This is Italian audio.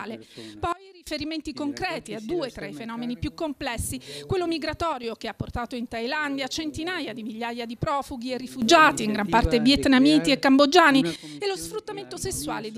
Poi riferimenti concreti a due tra i fenomeni più complessi, quello migratorio che ha portato in Thailandia centinaia di migliaia di profughi e rifugiati, in gran parte vietnamiti e cambogiani, e lo sfruttamento sessuale di